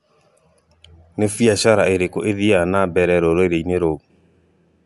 Nĩ biacara irĩkũ ithiaga na mbere rũrĩrĩ-inĩ rũu?